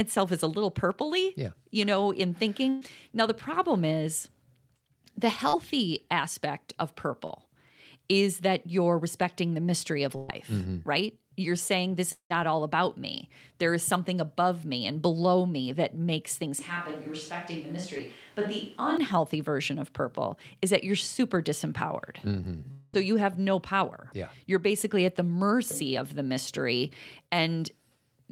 itself is a little purpley, yeah. you know, in thinking. Now the problem is the healthy aspect of purple is that you're respecting the mystery of life, mm-hmm. right? You're saying this not all about me. There is something above me and below me that makes things happen. You're respecting the mystery. But the unhealthy version of purple is that you're super disempowered. Mm-hmm. So you have no power. Yeah. You're basically at the mercy of the mystery. And